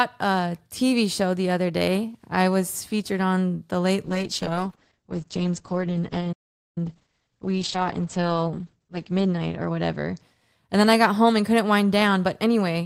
a TV show the other day. I was featured on the Late Late Show with James Corden, and we shot until like midnight or whatever. And then I got home and couldn't wind down. But anyway,